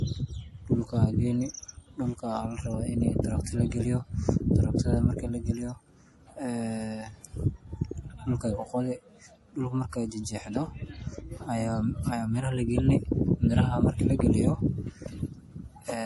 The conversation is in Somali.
dhulka aay geyni dhulka aad larabo inay tractor la geliyo, tractor markii la geliyo, ayeen dhulkay ka qode. Dhulka markay jijiyee xido. Ayaan ayaan mirah la gelno miraha markii la geliyo.